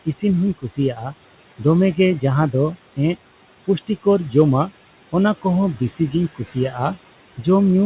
ᱤᱥᱤᱱ ᱦᱩᱸᱧ ᱠᱩᱥᱤᱣᱟᱜᱼᱟ ᱫᱚᱢᱮ ᱜᱮ ᱡᱟᱦᱟᱫᱚ ᱮᱸᱜ ᱯᱩᱥᱴᱤᱠᱚᱨ ᱡᱚᱢᱟᱜ ᱚᱱᱟ ᱠᱚᱦᱚᱸ ᱵᱤᱥᱤ ᱜᱤᱧ ᱠᱩᱥᱤᱣᱟᱜᱼᱟ ᱡᱚᱢᱼᱧᱩ